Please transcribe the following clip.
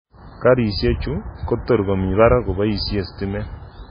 Karisiek chu kotorkomii parak koboisie stimet.